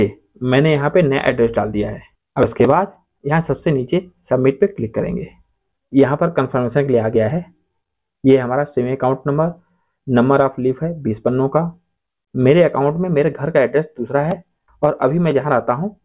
देखिए मैंने यहाँ पे नया एड्रेस डाल दिया है अब इसके बाद यहाँ सबसे नीचे सबमिट पे क्लिक करेंगे यहाँ पर कन्फर्मेशन के लिए आ गया है ये हमारा saving account number number of leaf है बीस पन्नों का मेरे अकाउंट में मेरे घर का एड्रेस दूसरा है और अभी मैं जहाँ रहता हूँ